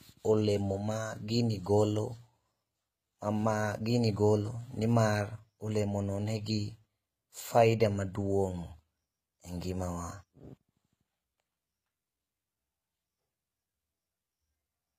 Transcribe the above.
olemo ma gini golo ma gini golo nimar olemo no nigi faida maduong' e ngima wa.